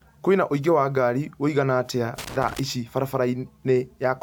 Kwina ũingĩ wa ngari wĩigana atîa thaa ici barabara-inĩ ya